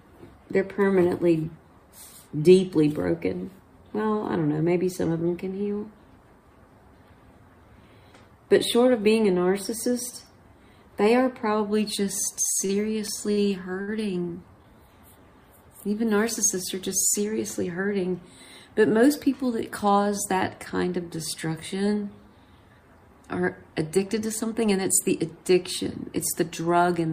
They're permanently, deeply broken. Well, I don't know. Maybe some of them can heal. But short of being a narcissist, they are probably just seriously hurting. Even narcissists are just seriously hurting. But most people that cause that kind of destruction are addicted to something, and it's the addiction. It's the drug in